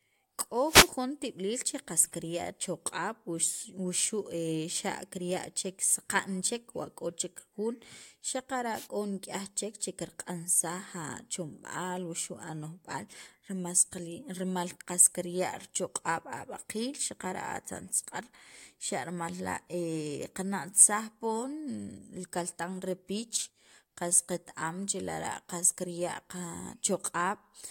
k'o jujon tib'iliil qas kirya' choq'ab', wuxu' xa' kirya' saqa'n chek wa k'o chek jun, xaqara' k'o nik'yaj chek che kirq'ansaj achomb'aal wuxu' ano'jb'aal rimas rimal qas kirya' richoq'ab' ab'aqiil, xaqara' atzantzaq'ar xa' rimal la' qana'tsaj poon li kaltan re piich, qas qet- am che lara' qas kirya' qachoq'ab'